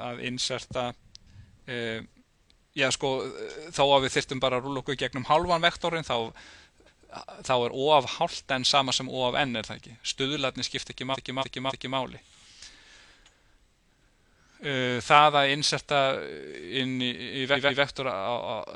að inserta e, já sko uh, þó að við þyrtum bara að rúla okkur gegnum halvan vektorinn þá, þá er O af hálft en sama sem O af n er það ekki stuðlarni skipt ekki máli e, það að inserta inn í, í vektor á, á,